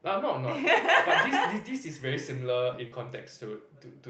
but I'm not annoyed but this thi~ this is very similar in context to to to